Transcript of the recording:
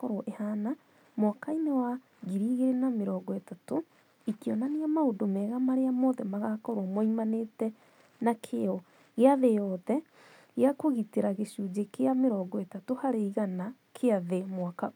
ĩhaana mwaka-inĩ wa 2030, ikĩonania maũndũ mega marĩa mothe magaakorũo moimanĩte na kĩyo gĩa thĩ yothe gĩa kũgitĩra gĩcunjĩ kĩa 30 harĩ igana kĩa thĩ mwaka-inĩ